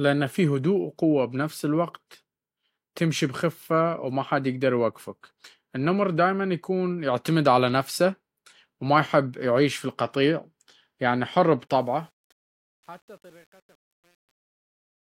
لأنه فيه هدوء وقوة بنفس الوقت، تمشي بخفة وماحد يقدر يوقفك. النمر دايم يعتمد على نفسه، وما يحب يعيش في قطيع، يعني حر بطبعه. حتى طريقته في الصيد ذكية،